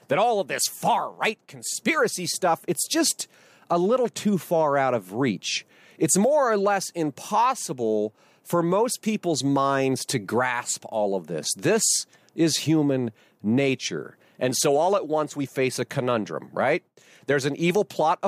that all of this far right conspiracy stuff, it's just a little too far out of reach. It's more or less impossible for most people's minds to grasp all of this. This is human nature. And so all at once we face a conundrum, right? There's an evil plot